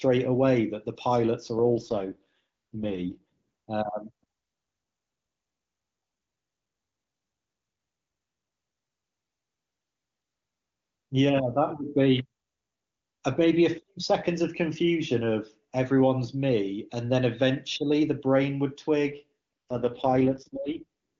straight away that the pilots are also me. Uh, yeah, that would be uh, maybe a few seconds of confusion of everyone's me, and then eventually the brain would twig uh, the pilot's me.